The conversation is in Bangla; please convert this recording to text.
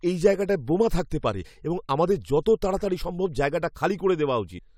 এই জায়গায়টায় বোমা থাকতে পারে এবং আমাদের যত তাড়াতাড়ি সম্ভব জায়গাটা খালি করে দেওয়া উচিত।